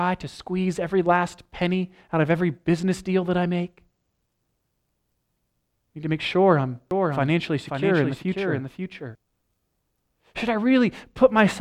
to squeeze every last penny out of every business deal that I make? I need to make sure I'm financially secure in the future. Should I really put myself